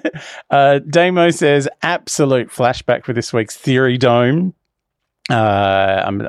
uh, Damo says, absolute flashback for this week's Theory Dome. Uh, I'm,